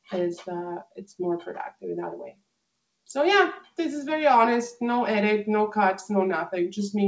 because uh, it's more productive in that way. So yeah, this is very honest, no edit, no cuts, no nothing, just